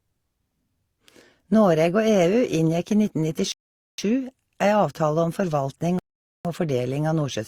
Noreg og EU inngjekk i 1997 ei avtale om forvaltning og fordeling av nordsjøsild.